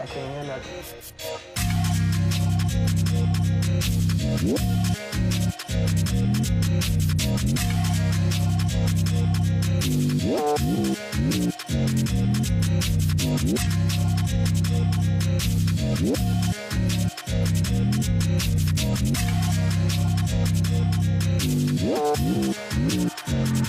I can't hear nothing.